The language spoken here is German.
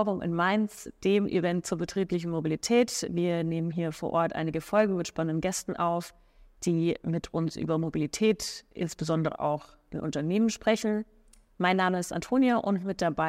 in Mainz, dem Event zur betrieblichen Mobilität. Wir nehmen hier vor Ort einige Folgen mit spannenden Gästen auf, die mit uns über Mobilität, insbesondere auch in Unternehmen sprechen. Mein Name ist Antonia und mit dabei